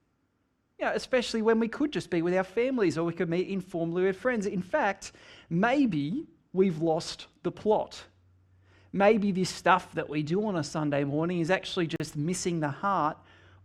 You know, especially when we could just be with our families or we could meet informally with friends. In fact, maybe we've lost the plot. Maybe this stuff that we do on a Sunday morning is actually just missing the heart